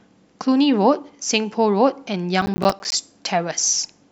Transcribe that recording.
Cluny Road Seng Poh Road and Youngberg's Terrace